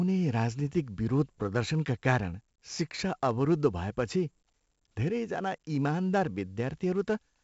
हुने राजनीतिक विरोध प्रदर्शनका कारण शिक्षा अवरुद्ध भएपछि धेरैजना इमानदार विद्यार्थीहरू त